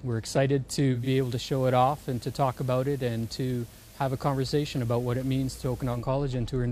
we're excited to be able to show it off and to talk about it and to have a conversation about what it means to Okanagan College and to our